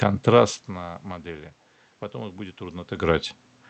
контраст на модели, потом их будет трудно отыграть.